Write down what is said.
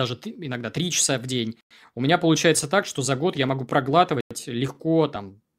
иногда 3 часа в день, у меня получается так, что за год я могу проглатывать легко там